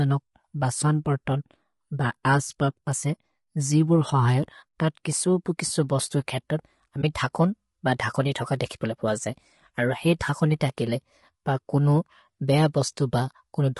ब सोन्पर्तन्, ब अस्प पसे जिबुर् हहयो, तत् किसु बुकिसु बस्तु खेतन्, अमे धकोन् ब धकोनि धक देखि पल प अजए। अरो हे धकोनि त केले, ब कुनु बेअ बस्तु ब कुनु